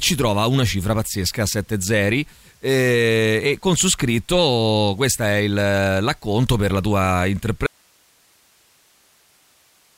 ci trova una cifra pazzesca, 7 zeri, e, eh, e, con su scritto questo è il, l'acconto per la tua interpretazione,